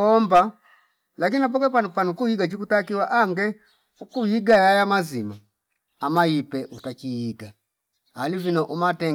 yakuomba lakini apakwe panu- panu kuigwe jikutakiwa ange ukuvi gayaya mazima ama ipe utachi iga ali vino uma